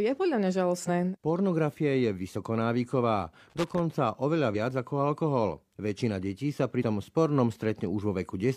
je podľa mňa žalostné. Pornografia je vysokonávyková, dokonca oveľa viac ako alkohol. Väčšina detí sa pri tom spornom stretne už vo veku